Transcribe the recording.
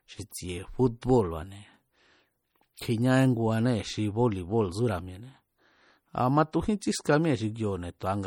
xi tsi̱e̱ fút bóo̱lba̱ne̱ kjiñá ínguanee̱ xi bóli̱bóo̱l tsúra̱ mi̱e̱ne̱, a̱ matujín tsíska míée̱ xi kioo̱ne̱ tu̱a